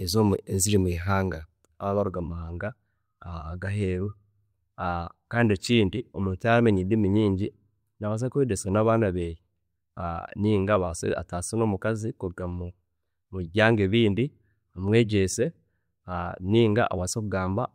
eziri omwihanga baaba bararuga omumahanga aga heeru, kandi ekindi omuntu yaaba aramanya endimi nyingi nabaasa kwegyesa nomukazi owu ataahize kuruga omubyanga ebindi ninga shi abaana beeye ninga abaase kugamba